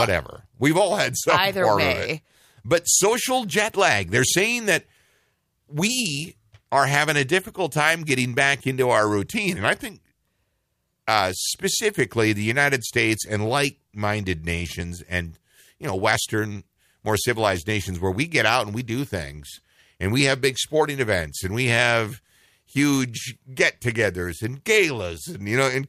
Whatever. We've all had some either way. Of it. But social jet lag. They're saying that we are having a difficult time getting back into our routine, and I think uh, specifically the United States and like-minded nations and you know Western more civilized nations where we get out and we do things and we have big sporting events and we have huge get-togethers and galas and you know and